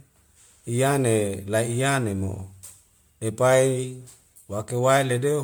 yane la'iyane mu lepai wake waki leideho